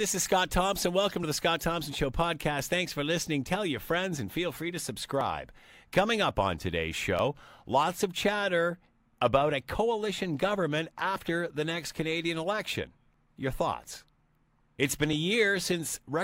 this is Scott Thompson. Welcome to the Scott Thompson Show podcast. Thanks for listening. Tell your friends and feel free to subscribe. Coming up on today's show, lots of chatter about a coalition government after the next Canadian election. Your thoughts? It's been a year since